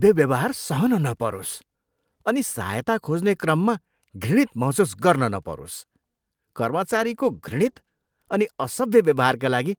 व्यवहार सहन नपरोस् अनि सहायता खोज्ने क्रममा घृणित महसुस गर्न नपरोस्। कर्मचारीको घृणित अनि असभ्य व्यवहारका लागि